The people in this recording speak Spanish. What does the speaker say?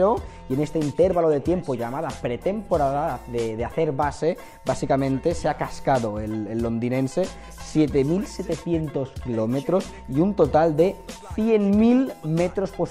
y en este intervalo de tiempo llamada pretemporada de, hacer base, básicamente se ha cascado el, el londinense 7.700 kilómetros y un total de 100.000 metros